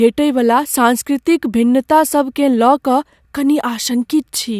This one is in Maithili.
भेंटयवला सांस्कृतिक भिन्नता सभकेँ लय कऽ कनि आशङ्कित छी।